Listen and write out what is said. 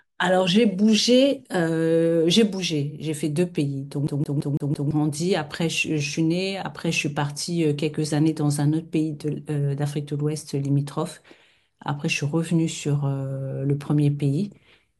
Alors j'ai bougé, euh, j'ai bougé, j'ai fait deux pays. Donc grandi, après je, je suis née, après je suis partie euh, quelques années dans un autre pays de- euh, d'Afrique de l'Ouest limitrophe. Après, je suis revenue sur euh, le premier pays